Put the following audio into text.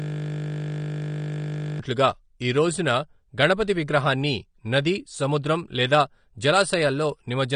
లేదా సూచిస్తున్నట్లుగా, ఈ రోజున గణపతి విగ్రహాన్ని నది, సముద్రం లేదా జలాశయాల్లో నిమజ్జనం